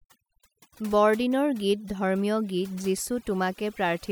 বৰদিনৰ গীত ধৰ্মীয় গীত যীচু তোমাকে প্ৰাৰ্থিছো